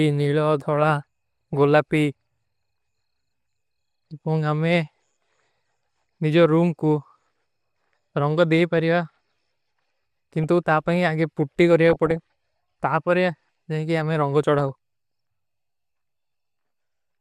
ନୀଲା, ଧଳା, ଗୋଲାପୀ। ପୂଂଗ ଆମେ ନିଜୋ ରୂମ କୂ ରଂଗ ଦେଖ ପରିଯା, କିଂଟୋ ତା ପରେଂଗେ ଆଗେ ପୁଟ୍ଟୀ କରିଯା ପଡେଂଗ, ତା ପରେଂଗେ ଜାଏ କି ଆମେ ରଂଗୋ ଚଡାଓ।